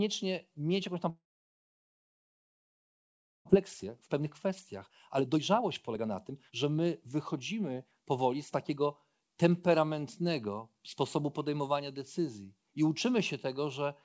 niekoniecznie mieć jakąś tam refleksję w pewnych kwestiach, ale dojrzałość polega na tym, że my wychodzimy powoli z takiego temperamentnego sposobu podejmowania decyzji i uczymy się tego, że